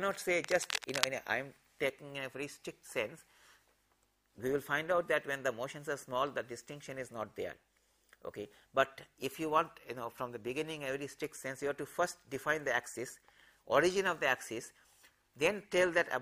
cannot say just you know, I am taking a very strict sense we will find out that when the motions are small the distinction is not there okay but if you want you know from the beginning a very strict sense you have to first define the axis origin of the axis then tell that